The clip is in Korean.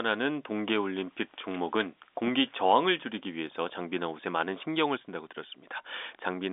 나는 동계올림픽 종목은 공기 저항을 줄이기 위해서 장비나 옷에 많은 신경을 쓴다고 들었습니다. 장비나